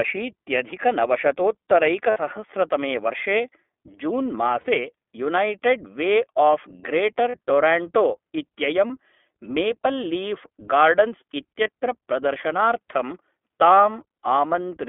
पञ्चाशीत्यधिकनवशतोत्तरैकसहस्रतमे वर्षे जून्मासे United Way of Greater Toronto इत्ययं मेपल् लीफ् गार्डन्स् इत्यत्र प्रदर्शनार्थं ताम् आमन्त्रितवत्।